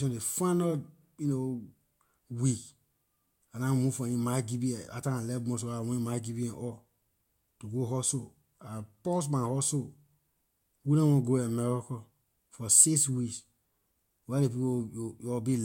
ley final you know week I nah move from in margibi dah time I left monrovia I went margibi and all to go hustle I pause my hustle who nah want go america for six weeks wer ley people yor will be